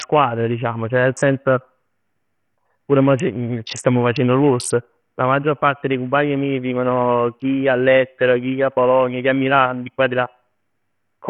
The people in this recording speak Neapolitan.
squadra diciamo, ceh nel senso pur mò c' stamm facenn gruoss. La maggior parte de cumpagn mij vivn chi a l'Etna, chi a Bologna, chi a Milano di qua e di là.